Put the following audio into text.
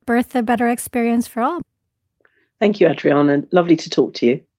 birth a better experience for all Thank you, Adriana. Lovely to talk to you.